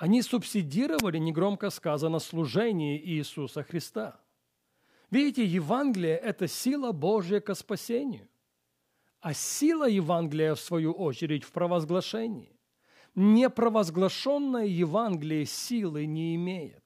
Они субсидировали, негромко сказано, служение Иисуса Христа. Видите, Евангелие – это сила Божья ко спасению, а сила Евангелия, в свою очередь, в провозглашении – непровозглашенное Евангелие силы не имеет.